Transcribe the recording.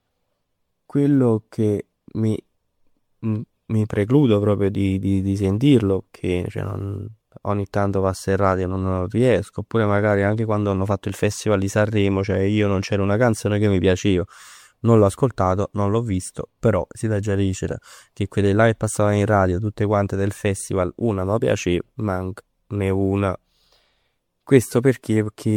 Quello che mi mi precludo proprio di di di sentirlo, perchè ceh non, ogni tanto passa in radio, non riesco. Oppure ogni tanto quando hanno fatto il festival di Sanremo, ceh io non c'era una canzone che mi piaceva. Io non l'ho ascoltato, non l'ho visto, però si t'aggia dicere che quelle là che passavano in radio, tutte quelle del festival, una m' piaceva, manc ne una. Questo perchè? Perchè